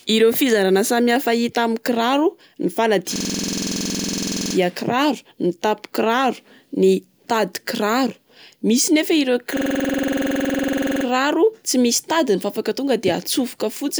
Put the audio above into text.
Ireo fizarana samihafa hita amin'ny kiraro: ny faladia kiraro, ny tampon-kiraro, ny tadi-kiraro. Misy anefa ireo kiraro, tsy misy tadiny fa afaka tonga de atsofoka fotsiny.